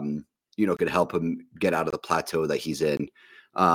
you know could help him get out of the plateau that he's in. Um,